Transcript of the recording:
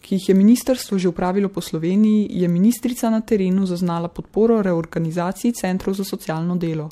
ki jih je ministrstvo že opravilo po Sloveniji, je ministrica na terenu zaznala podporo reorganizaciji centrov za socialno delo.